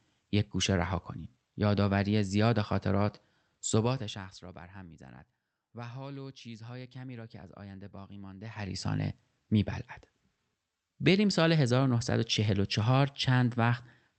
یک گوشه رها کنیم یادآوری زیاد خاطرات ثبات شخص را بر هم میزند و حال و چیزهای کمی را که از آینده باقی مانده حریسانه میبلعد بریم سال 1944 چند وقت